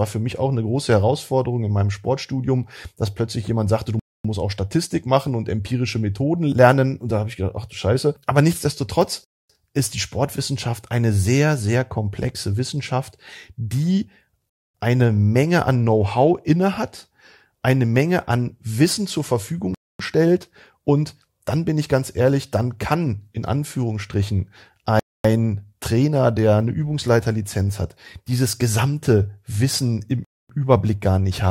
war für mich auch eine große Herausforderung in meinem Sportstudium, dass plötzlich jemand sagte, du musst auch Statistik machen und empirische Methoden lernen. Und da habe ich gedacht, ach du Scheiße. Aber nichtsdestotrotz ist die Sportwissenschaft eine sehr, sehr komplexe Wissenschaft, die eine Menge an Know-how inne hat, eine Menge an Wissen zur Verfügung stellt und dann bin ich ganz ehrlich, dann kann in Anführungsstrichen ein Trainer, der eine Übungsleiterlizenz hat, dieses gesamte Wissen im Überblick gar nicht